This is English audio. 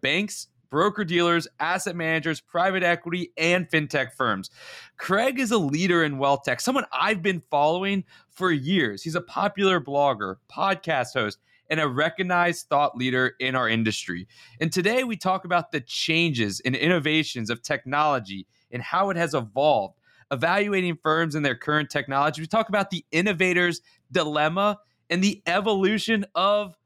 banks, broker dealers, asset managers, private equity, and fintech firms. Craig is a leader in wealth tech, someone I've been following for years. He's a popular blogger, podcast host, and a recognized thought leader in our industry. And today we talk about the changes and innovations of technology and how it has evolved, evaluating firms and their current technology. We talk about the innovator's dilemma and the evolution of